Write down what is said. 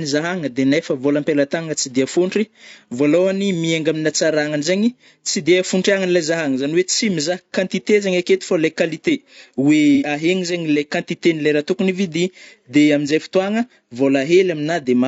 ny zahagna, de nefa vôla ampelantanagna tsy de fôntry, vôlôhany miainga amin'atsaragna zegny, tsy de afôntriagna le zahagna zany oe tsy mizaha quantité zegny aketo fô le qualité, oe ahegna zegny le quantité nlé raha tokony hividi, de amizay fotoagna, vôla hely amina de